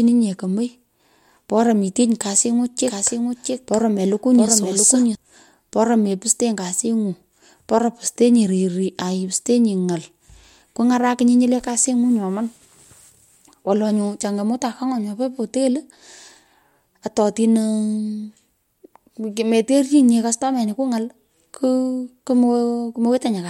nye kemei, bora mitenyi kasing’u chik, bora melukwunyi, soso bora miteny kasing'u, tora postenyi riri aipustenyi ny’al. Kuny’arakinyi nyi le kasing’u nyoman. Wolo nyu changamoto akong'a nyopo hotel. ato otinoo meterchinyi nye customenikwu ny'al. Kumowetonye